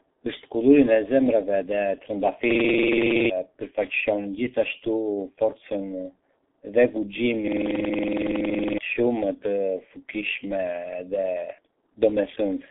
Është kulurin e zemrave dhe trëndafilave, përfaqëson gjithashtu forcën dhe guximin, atë shumë të fuqishme dhe domethënëse.